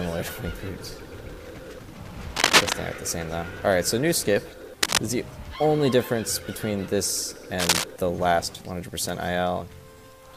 similar to Wing Boots. I Guess they aren't the same though. Alright, so new skip. is the only difference between this and the last 100% IL.